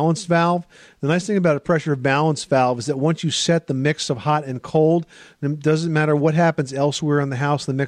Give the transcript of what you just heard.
valve. The nice thing about a pressure balanced valve is that once you set the mix of hot and cold, it doesn't matter what happens elsewhere in the house, the mix